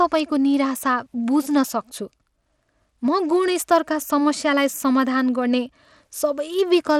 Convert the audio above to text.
तपाईँको निराशा बुझ्न सक्छु, म गुणस्तरका समस्यालाई समाधान गर्ने सबै